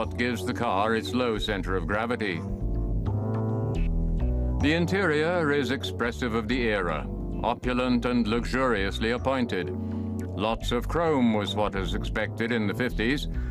what gives the car its low center of gravity. The interior is expressive of the era, opulent and luxuriously appointed. Lots of chrome was what is expected in the 50s,